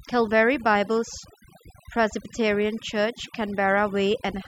Calvary Bibles Presbyterian Church Canberra Way and